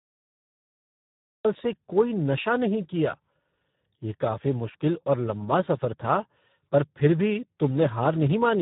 से कोई नशा नहीं किया! ये काफी मुश्किल और लंबा सफर था, पर फिर भी तुमने हार नहीं मानी!